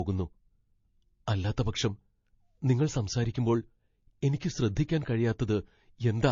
പോകുന്നു, അല്ലാത്തപക്ഷം, നിങ്ങൾ സംസാരിക്കുമ്പോൾ എനിക്ക് ശ്രദ്ധിക്കാൻ കഴിയാത്തത് എന്താ?